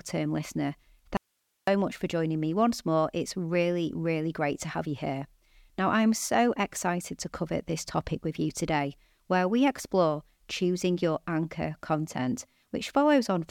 term listener, so much for joining me once more. It's really, really great to have you here. Now, I'm so excited to cover this topic with you today, where we explore choosing your anchor content, which follows on